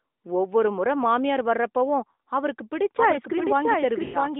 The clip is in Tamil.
ஒவ்வொரு முறை மாமியார் வர்றப்பவும், அவருக்கு பிடிச்ச ஐஸ்க்ரீம் வாங்கித் தருவியா...